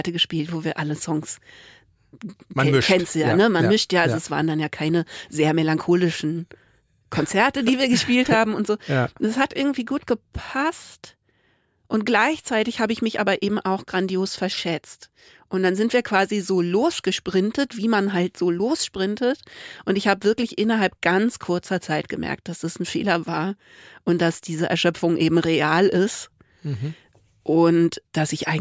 gespielt, wo wir alle Songs man mischt. Kennst ja, ja, ne? Man ja, mischt ja, also ja. es waren dann ja keine sehr melancholischen Konzerte, die wir gespielt haben und so. Ja. Das hat irgendwie gut gepasst. Und gleichzeitig habe ich mich aber eben auch grandios verschätzt. Und dann sind wir quasi so losgesprintet, wie man halt so lossprintet. Und ich habe wirklich innerhalb ganz kurzer Zeit gemerkt, dass das ein Fehler war und dass diese Erschöpfung eben real ist mhm. und dass ich